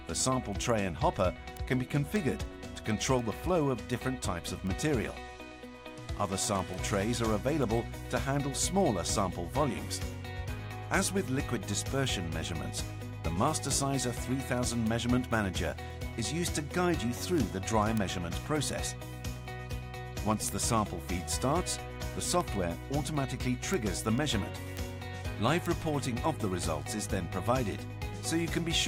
The sample tray and hopper can be configured to control the flow of different types of material. Other sample trays are available to handle smaller sample volumes. As with liquid dispersion measurements, the Mastersizer 3000 Measurement Manager is used to guide you through the dry measurement process. Once the sample feed starts, the software automatically triggers the measurement. Live reporting of the results is then provided so you can be